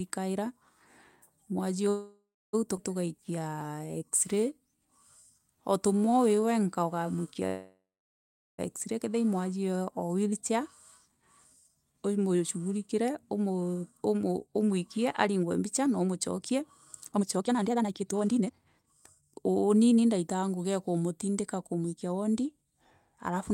twashugalikaira mwajie ou tugaikia X- ray o tumwa wii wenka ugamuikia x- ray kethirwa i mwajie oo wheelchair umushughulikeri umuikie aringwa mbica na umucookie umucokia nandi ketherwa naiketae woodine uuni ini ndaitaga ngugi ec umutindika umwikia wodi alafu